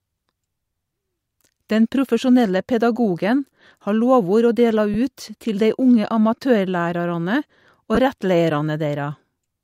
Den profesjonelle pedagogen har lovord å dela ut til dei unge amatørlærarane og rettleiarane deira.